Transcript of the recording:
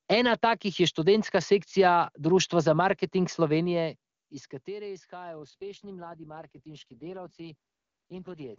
Ena takih je Študentska sekcija Društva za marketing Slovenije, iz katere izhajajo uspešni mladi marketinški delavci in